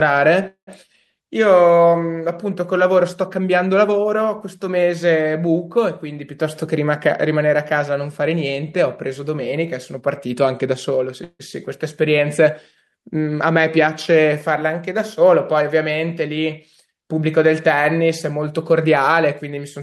lavorare. Io mh, appunto col lavoro sto cambiando lavoro, questo mese buco e quindi piuttosto che rimaca- rimanere a casa a non fare niente, ho preso domenica e sono partito anche da solo. Sì, sì, queste esperienze mh, a me piace farle anche da solo, poi ovviamente lì pubblico del tennis è molto cordiale, quindi mi sono